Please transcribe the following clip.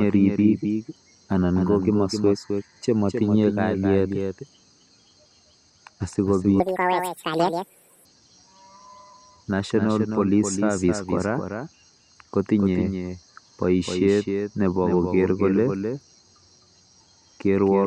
chematinye ribiikanan ko kumaswek chematinye kalyet asikopit kowech kalyet. National Police Service kora kotinye boisiet nebokoker tugul keruokyi